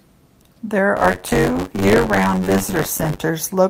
There are two year-round visitor centers